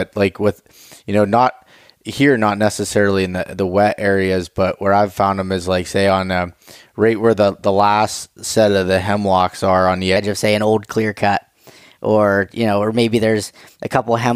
But like with, you know, not here, not necessarily in the the wet areas, but where I've found them is like say on a, um, right where the the last set of the hemlocks are on the edge of say an old clear cut, or you know, or maybe there's a couple